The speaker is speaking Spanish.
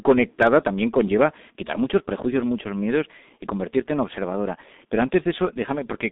conectada también conlleva quitar muchos prejuicios, muchos miedos y convertirte en observadora. Pero antes de eso, déjame, porque